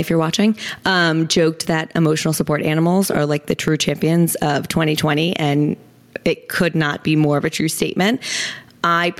if you're watching, um, joked that emotional support animals are like the true champions of 2020, and it could not be more of a true statement. I